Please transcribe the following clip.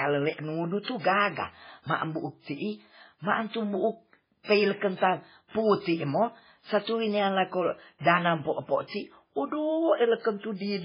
palele nudutu gaga maam bu'u ti'i mantu bu'uk peilekeng ta puti mo satu winea lako dana popoti odo ereken tundi